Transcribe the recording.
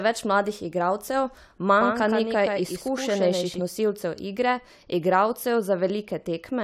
preveč mladih igralcev, manjka nekaj izkušenejših nosilcev igre, igralcev za velike tekme?